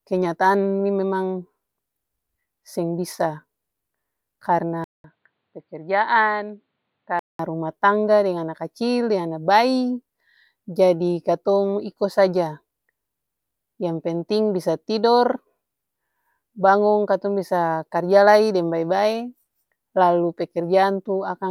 kenyataan nih memang seng bis karna pekerjaan, karna ruma tangga deng ana kacil, deng ana bayi jadi katong iko saja yang penting bisa tidor bangung katong bisa karja lai deng bae-bae, lalu pekerjaan tuh akang